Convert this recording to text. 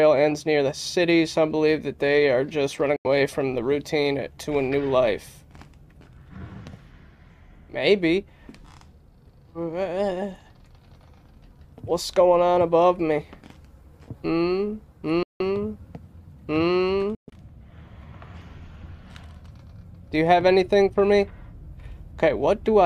ends near the city. Some believe that they are just running away from the routine to a new life. Maybe. What's going on above me? Hmm? Hmm? Hmm? Do you have anything for me? Okay, what do I